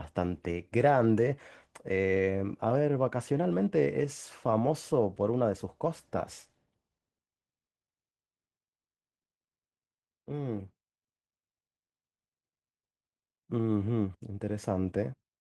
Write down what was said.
bastante grande. Eh, a ver, vacacionalmente es famoso por una de sus costas. Mm, ujú, interesante,